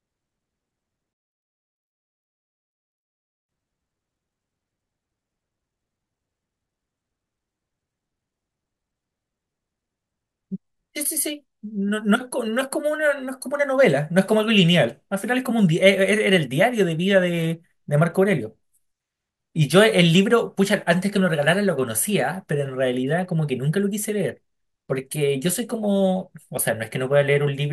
sí, sí, sí. No, no es, co- no es como una, no es como una novela, no es como algo lineal. Al final es como un di- eh, eh, era el diario de vida de, de Marco Aurelio. Y yo el libro, pucha, antes que me lo regalaran lo conocía, pero en realidad como que nunca lo quise leer, porque yo soy como, o sea, no es que no pueda leer un libro